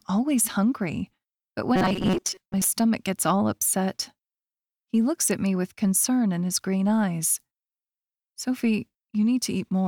always hungry, but when I eat, my stomach gets all upset. He looks at me with concern in his green eyes. Sophie, you need to eat